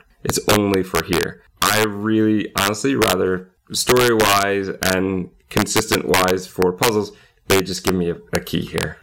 It's only for here. I really, honestly, rather story wise and consistent wise for puzzles, they just give me a, a key here.